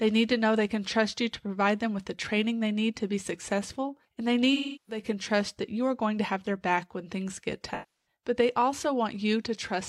They need to know they can trust you to provide them with the training they need to be successful, and they need can trust that you are going to have their back when things get tough. But they also want you to trust